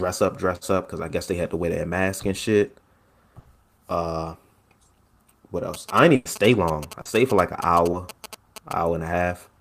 dress up, dress up because I guess they had to wear their mask and shit. Uh, what else? I didn't even stay long. I stayed for like an hour, hour and a half.